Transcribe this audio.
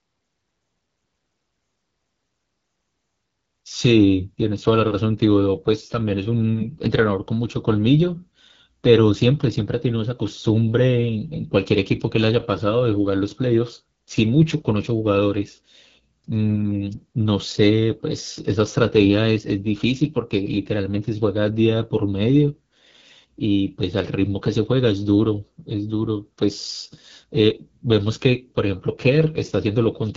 Sí, tienes toda la razón, tío. Pues también es un entrenador con mucho colmillo pero siempre, siempre ha tenido esa costumbre en, en cualquier equipo que le haya pasado de jugar los playoffs, sí mucho con ocho jugadores. Mm, no sé, pues esa estrategia es, es difícil porque literalmente se juega día por medio y pues al ritmo que se juega es duro, es duro. Pues eh, vemos que, por ejemplo, Kerr está haciendo lo